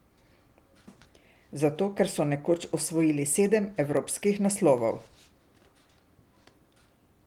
Zato, ker so nekoč osvojili sedem evropskih naslovov.